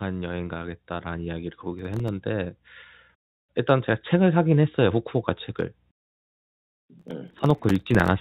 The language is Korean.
여행 가겠다라는 이야기를 거기서 했는데 일단 제가 책을 사긴 했어요. 후쿠오카 책을. 음. 사놓고 읽진